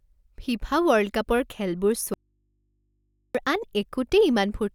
FIFA world কাপৰ খেলবোৰ চোৱাৰ আন একোতেই ইমান